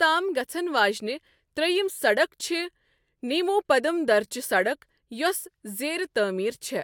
تام گژھن واجینہِ ترییِم سڈک چھ نیمو پدم درچہ سڑک یوسہٕ زیر تعمیر چھےٚ۔